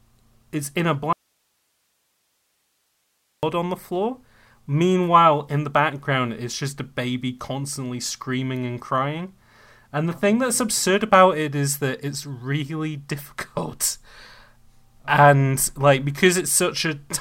it's in a black blood on the floor. Meanwhile, in the background, it's just a baby constantly screaming and crying. And the thing that's absurd about it is that it's really difficult. And, like, because it's such a